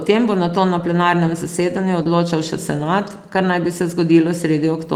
tem bo nato na plenarnem zasedanju odločal še senat, kar naj bi se zgodilo sredi